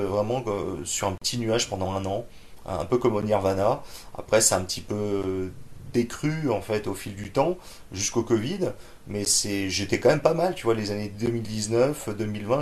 vraiment euh, sur un petit nuage pendant un an, euh, un peu comme au Nirvana. Après, c'est un petit peu euh, décru en fait au fil du temps, jusqu'au Covid. Mais c'est, j'étais quand même pas mal, tu vois, les années 2019, 2020,